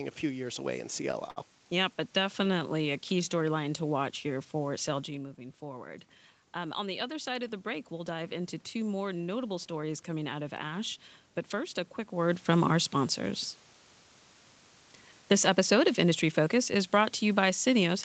a few years away in CLL. Yeah, but definitely a key storyline to watch here for Celgene moving forward. Um, on the other side of the break, we'll dive into two more notable stories coming out of ASH. But first, a quick word from our sponsors. This episode of Industry Focus is brought to you by Syneos